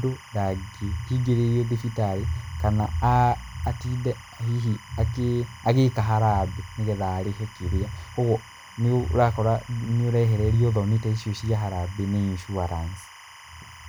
ndangĩhingĩrĩrio thibitarĩ kana atinde hihi agĩka harambĩ, nĩgetha arĩhe kĩrĩa, koguo nĩũrakora nĩũrehererio thoni ta icio cia harambĩ nĩ insurance.